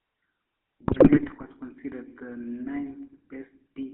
Bonete was considered the ninth best beach